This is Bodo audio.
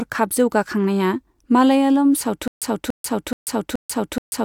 हरखाब जौगाखांनाया मालयालम सावथुन